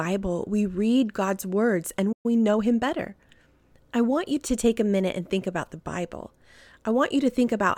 Bible, we read God's words and we know Him better. I want you to take a minute and think about the Bible. I want you to think about